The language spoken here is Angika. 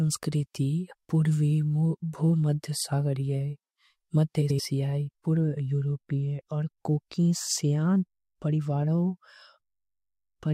संस्कृति पूर्वी मध्य सागरीय। मध्य एशियाई पूर्वी यूरोप परिवार आऊ।